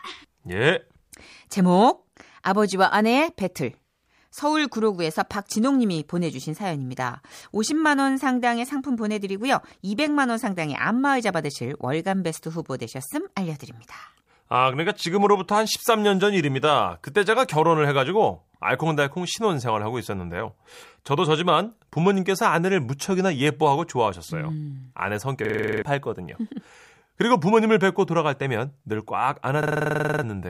예. 제목 아버지와 아내의 배틀. 서울 구로구에서 박진홍 님이 보내주신 사연입니다. 50만 원 상당의 상품 보내드리고요. 200만 원 상당의 안마의자 받으실 월간 베스트 후보 되셨음 알려드립니다. 아, 그러니까 지금으로부터 한 13년 전 일입니다. 그때 제가 결혼을 해가지고 알콩달콩 신혼생활을 하고 있었는데요. 저도 저지만 부모님께서 아내를 무척이나 예뻐하고 좋아하셨어요. 음. 아내 성격이 밝거든요. 그리고 부모님을 뵙고 돌아갈 때면 늘 꽉 안아드리고 갔는데요.